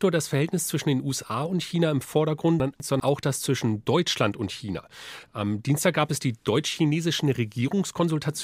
nur das Verhältnis zwischen den USA und China im Vordergrund, sondern auch das zwischen Deutschland und China. Am Dienstag gab es die deutsch-chinesischen Regierungskonsultation